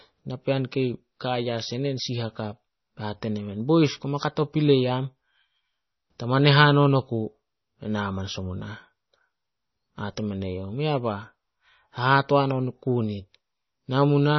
Napean kei ka ai yas enen si hakap. Hate nemen, "Boys, koma kato pilei am, ta mane hanon oku." Men na manas omu nah, hate men eyouh. "Mei a bah, hahatoan hano oku nit." Nao mu nah,